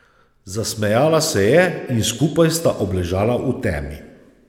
Zasmejala se je in skupaj sta obležala v temi.